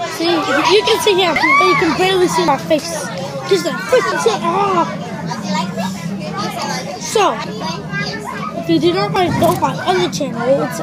See, you can see him, but you can barely see my face. Just a freaking say ah. So, if you do not want to go on my other channel, it's